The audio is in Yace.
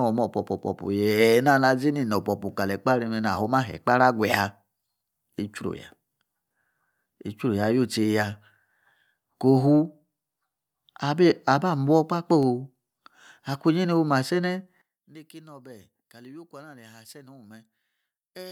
opor opor pu me ye na. Na zini nor opor pu ka li ekpari me na joma he ekpari aguya! tchieu ya itchru ya yu chii yi ya kofu abi aba boor papao akunyi no ma sene neiki inobahe kali iwioku ana ale yi a seno me